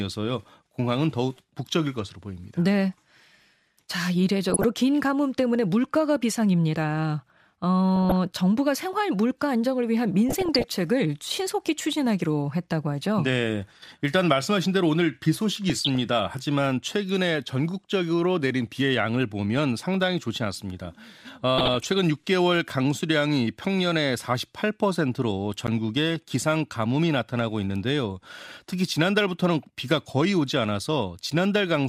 예정이어서요. 공항은 더욱 북적일 것으로 보입니다. 네. 자, 이례적으로 긴 가뭄 때문에 물가가 비상입니다. 어, 정부가 생활 물가 안정을 위한 민생 대책을 신속히 추진하기로 했다고 하죠. 네. 일단 말씀하신 대로 오늘 비 소식이 있습니다. 하지만 최근에 전국적으로 내린 비의 양을 보면 상당히 좋지 않습니다. 어, 최근 6개월 강수량이 평년의 48%로 전국에 기상 가뭄이 나타나고 있는데요. 특히 지난달부터는 비가 거의 오지 않아서 지난달